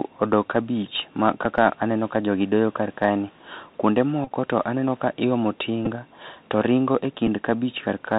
odo kabich ma kaka aneno ka jogi doyo kar kae ni. Kuonde moko aneno ka iomo tinga to ringo e kind kabich kar